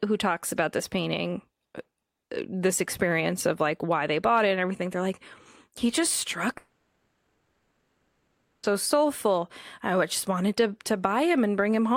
who talks about this painting, uh, this experience of like why they bought it and everything, they're like, he just struck so soulful. I just wanted to, to buy him and bring him